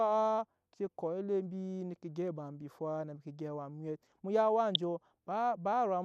kpa mbi je kɔk elek mbi ne ke gyɛp obam mbi fwa na mbi ke gyɛp awa mwɛt mu ya awa njɔ baruwa